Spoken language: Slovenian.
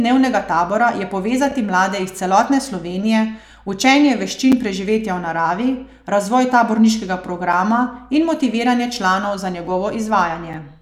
desetdnevnega tabora je povezati mlade iz celotne Slovenije, učenje veščin preživetja v naravi, razvoj taborniškega programa in motiviranje članov za njegovo izvajanje.